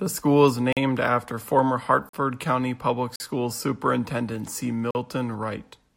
The school is named after former Harford County Public Schools superintendent, C. Milton Wright.